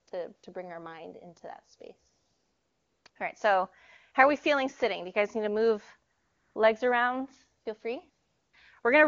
to, to bring our mind into that space. All right, so how are we feeling sitting? Do you guys need to move legs around, feel free. We're going to